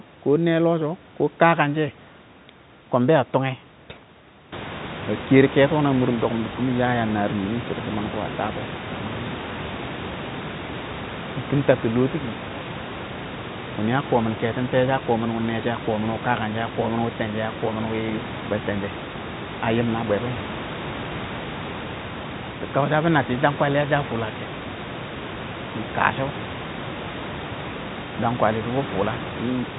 kɔ nɛ lɔ shɔ kɔ kəkən shɛ, kʊn bɛ ə tʊngyɛ, bə kɛrɪ kɛtɔn wʊnʊ nɪɪn ə mʊrɪn dɔkʊm dɪ kʊmɪ ƴə yəən nərɪ kɛtɪ nɪrɪ shɪdo wʊnɪ ə dəbɔ, ə məng yɪnɪ, ɪng kɪm təb lɔɔ tɪ kɪ wɪnɪ ə kɔmɪn kɛtɔn tɛɛshɛ ə kɔmɪn wɪ nɛ shɛ ə kɔmɪn wɪ kəkənshɛ, ə kɔmɪn wɪɪ tənshɛ ə kɔmɪn wɪ bwəltənshɛ ə yɪɪm wɪ bwɛ-bwɛn shɛ dɪ kəushə bɪ shə shɪ dankwali yaja hula kenan ɪng kashɔ dɔnkəlɪ dɪ wɪ hula